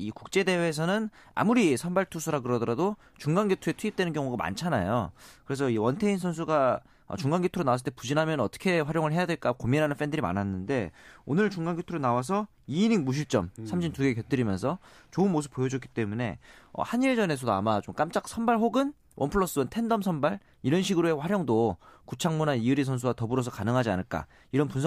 이 국제 대회에서는 아무리 선발 투수라 그러더라도 중간 개투에 투입되는 경우가 많잖아요. 그래서 이 원태인 선수가 어, 중간 개투로 나왔을 때 부진하면 어떻게 활용을 해야 될까 고민하는 팬들이 많았는데 오늘 중간 개투로 나와서 2이닝 무실점 3진 음. 2개 곁들이면서 좋은 모습 보여줬기 때문에 어, 한일전에서도 아마 좀 깜짝 선발 혹은 원 플러스 원 텐덤 선발 이런 식으로의 활용도 구창모나 이의리 선수와 더불어서 가능하지 않을까 이런